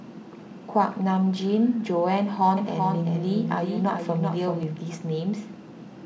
Kuak Nam Jin Joan Hon and Lim Lee are you not familiar with these names